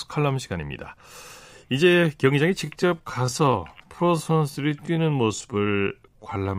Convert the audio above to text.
칼럼 시간입니다. 이제 경기장에 직접 가서 프로 선수들이 뛰는 모습을 관람할